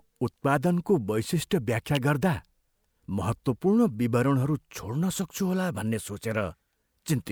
उत्पादनको वैशिष्ट्य व्याख्या गर्दा महत्त्वपूर्ण विवरणहरू छोड्न सक्छु होला भन्ने सोचेर चिन्तित